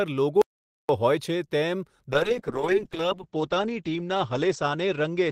પર લોગો હોય છે તેમ દરેક રોઇંગ ક્લબ પોતાની ટીમના હલેસાને રંગે